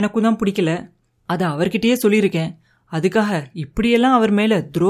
எனக்கும் தான் பிடிக்கல அதை அவர்கிட்டயே சொல்லியிருக்கேன் அதுக்காக இப்படியெல்லாம் அவர் மேலே துரோக